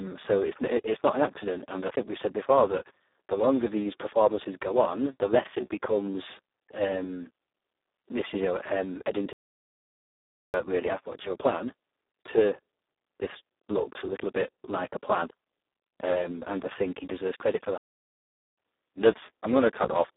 so it's it's not an accident, and I think we said before that the longer these performances go on, the less it becomes. Um, this is um, Edin don't really have much of a plan. To this looks a little bit like a plan, um, and I think he deserves credit for that. Let's. I'm going to cut off